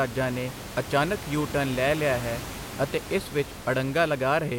ਰਾਜਾਂ ਨੇ ਅਚਾਨਕ ਯੂ ਟਰਨ ਲੈ ਲਿਆ ਹੈ ਅਤੇ ਇਸ ਵਿੱਚ ਅੜੰਗਾ ਲਗਾ ਰਹੇ